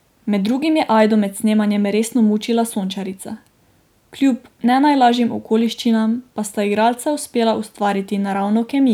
Med drugim je Ajdo med snemanjem resno mučila sončarica, kljub ne najlažjim okoliščinam pa sta igralca uspela ustvariti naravno kemijo.